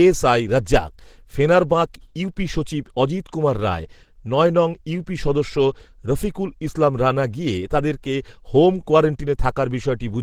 A S I Razzak, Fenarbak UP সচিব অজিত কুমার রায়, ঌনং UP সদস্য রফিকুল ইসলাম রানা গিয়ে তাদেরকে হোম কোয়ারেন্টিনে থাকার বিষয়টি